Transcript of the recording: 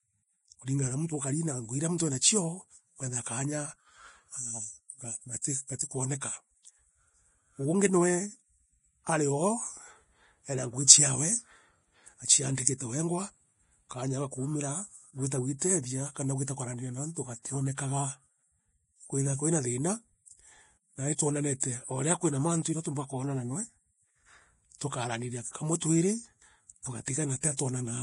kuringana na urea muntu akari na ngugi irea muntu aina cio, gukeethira kaanya ahh gagatii gatikwoneka. Uungi noe, ari oo ena ngugi ciawe, achiaandikite wengwa, kaanya ga kuumira, gwita gwitethia, kana gwita kwaraniria na antu gationekaga kwithaira kwina thiina, naai twonaniite ooriria kwina maantu irio tuumba kwonana noe, tukaaraniria kamwe twiiri. tugatigana tia twonanaa